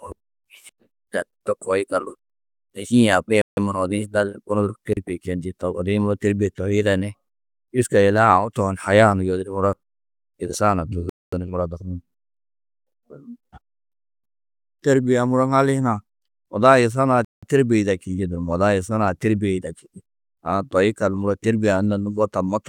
to koo yikallu ayî-ĩ yê abba-ã yê muro odi-ĩ hi gali di kunu du têrbie čendi, odi-ĩ muro têrbie to hi yida ni jûska yunu-ã aũ tohu ni haya hunu yodiri, muro dugusa huna muro dahu-ã. Tèrbie-ã muro ŋali hunã odo a yuson-ã têrbie yida čindĩ durumuũ, odo a yuson-ã têrbie yida čindi. A toi yikallu, muro têrbie unda mbo tammo